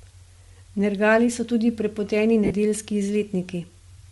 Nergali so tudi prepoteni nedeljski izletniki.